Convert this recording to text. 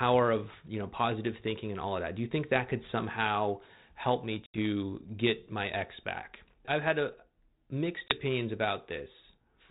power of, you know, positive thinking and all of that. Do you think that could somehow help me to get my ex back? I've had a, mixed opinions about this